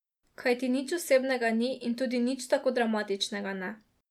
Kajti, nič osebnega ni in tudi nič tako dramatičnega ne.